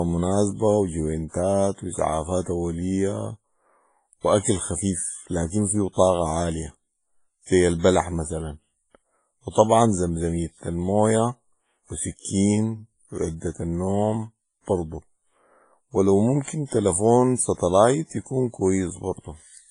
مناسبه وجونتات واسعافات اوليه واكل خفيف لكن فيه طاقه عالية ذي البلح مثلا وطبعا زمزمية المويه وسكين وعدة النوم برضو ولو ممكن تلفون ستلايت يكون كويس برضو